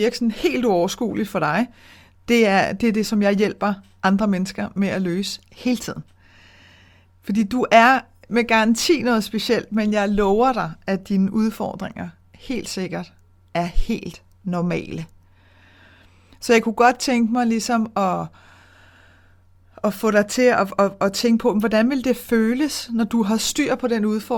virke sådan helt uoverskueligt for dig, det er, det er det, som jeg hjælper andre mennesker med at løse hele tiden. Fordi du er med garanti noget specielt, men jeg lover dig, at dine udfordringer helt sikkert er helt normale. Så jeg kunne godt tænke mig ligesom at at få dig til at, at, at tænke på, hvordan vil det føles, når du har styr på den